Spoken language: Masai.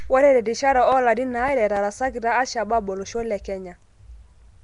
Ore terishata olarin are ,etarasakita Alshabaab olosho le Kenya.